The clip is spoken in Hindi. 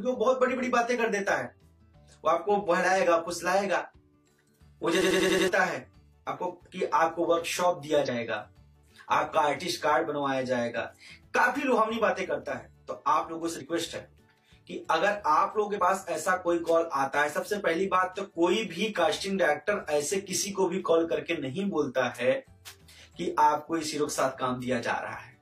वो बहुत बड़ी बड़ी बातें कर देता है वो आपको बहलाएगा फुसलाएगा वो जैसा बोलता है आपको कि आपको वर्कशॉप दिया जाएगा आपका आर्टिस्ट कार्ड बनवाया जाएगा काफी लुहावनी बातें करता है तो आप लोगों से रिक्वेस्ट है कि अगर आप लोगों के पास ऐसा कोई कॉल आता है सबसे पहली बात तो कोई भी कास्टिंग डायरेक्टर ऐसे किसी को भी कॉल करके नहीं बोलता है कि आपको इस हीरो के साथ काम दिया जा रहा है